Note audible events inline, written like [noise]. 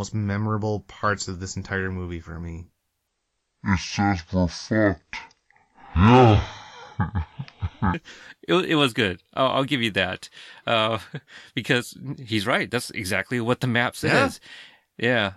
most memorable parts of this entire movie for me. It says we're fucked. Yeah. [laughs] [laughs] it, it was good. I'll, I'll give you that. Uh, [laughs] because he's right. That's exactly what the map says. Yeah.